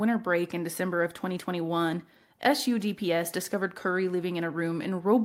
winter break in December of 2021, SUDPS discovered Curry living in a room in Roble